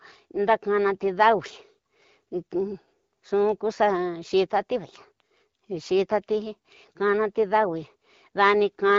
ndakanati dani, nxu ku xa xatai daya, xatañ kanati, xawi dani